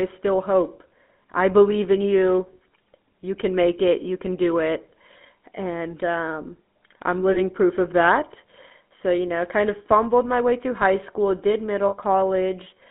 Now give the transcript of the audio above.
is still hope. I believe in you. You can make it. You can do it. And um, I'm living proof of that. So, you know, kind of fumbled my way through high school, did middle college,